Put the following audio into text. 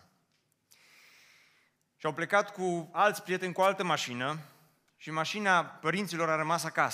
Și au plecat cu alți prieteni cu o altă mașină și mașina părinților a rămas acasă.